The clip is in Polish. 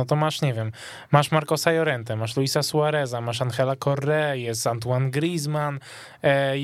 no to masz, nie wiem, masz Marcosa Llorente, masz Luisa Suareza, masz Angela Correa, jest Antoine Griezmann, e,